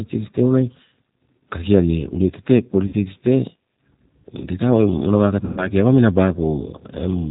politiks go nai kakialie ule tee politiks tee awoi mono kakata naake awa menabako